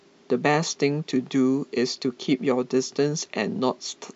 the best thing to do is to keep your distance and not